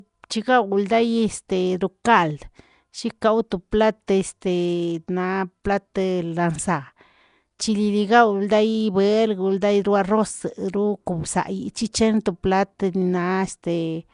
chgawildayi este dokald, chi gawꞌ to plate este naꞌ plat lanzaꞌa, chililigawꞌ ldaꞌyi belgw lidayi warroz roꞌo kon bzayiꞌ chic̱hen to plat naꞌ este